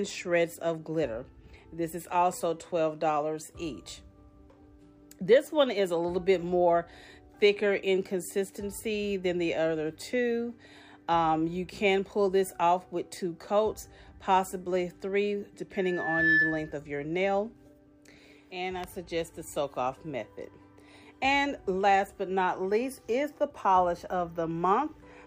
shreds of glitter. This is also $12 each. This one is a little bit more thicker in consistency than the other two. Um, you can pull this off with two coats, possibly three, depending on the length of your nail. And I suggest the soak off method. And last but not least is the polish of the month.